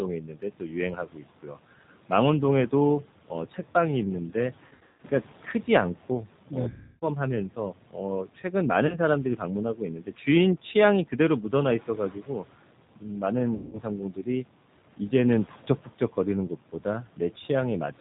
있는데 또 유행하고 있고요. 망원동에도 어, 책방이 있는데 그러니까 크지 않고 어, 네. 평범하면서 어, 최근 많은 사람들이 방문하고 있는데 주인 취향이 그대로 묻어나 있어가지고 음, 많은 2030들이 이제는 북적북적 거리는 곳보다 내 취향에